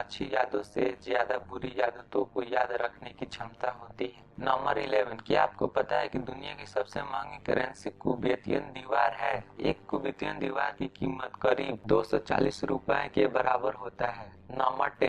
अच्छी यादों से ज्यादा बुरी यादतों को याद रखने की क्षमता होती है नंबर इलेवन क्या आपको पता है कि दुनिया की सबसे महंगी करेंसी कुबेतियन दीवार है एक कुबेतियन दीवार की कीमत करीब दो 240 रुपए के बराबर होता है नंबर